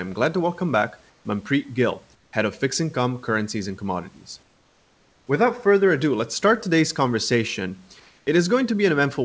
I'm glad to welcome back Manpreet Gill, head of fixed income, currencies, and commodities. Without further ado, let's start today's conversation. It is going to be an eventful